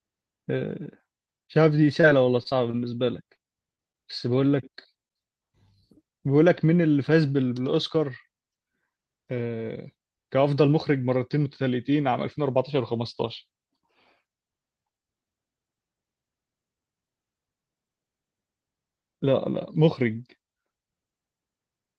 آه، مش عارف دي سهله ولا صعبه بالنسبه لك بس بقول لك بقول لك مين اللي فاز بال- بالاوسكار آه، كافضل مخرج مرتين متتاليتين عام 2014 و15 لا لا مخرج